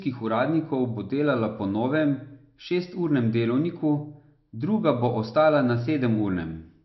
uradnikov bo delala po novem, šesturnem delovniku, druga bo ostala na sedemurnem.